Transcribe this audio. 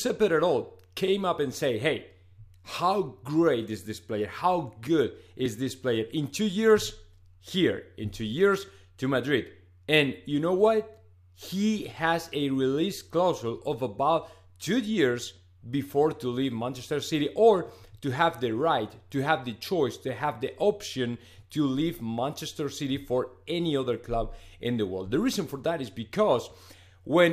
Giuseppe Pedrerol came up and said, hey, how great is this player? How good is this player? In two years, here. In two years, to Madrid. And you know what? he has a release clause of about two years before to leave Manchester City or to have the right, to have the choice, to have the option to leave Manchester City for any other club in the world. The reason for that is because when